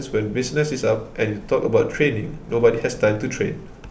when business is up and you talk about training nobody has time to train